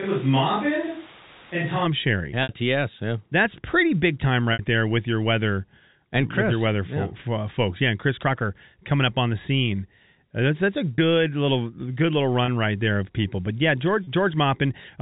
it was Maupin and Tom Sherry. Yeah, TS. Yeah, that's pretty big time right there with your weather and Chris, your weather yeah. fo- fo- folks. Yeah, and Chris Crocker coming up on the scene. That's that's a good little good little run right there of people. But yeah, George George Maupin.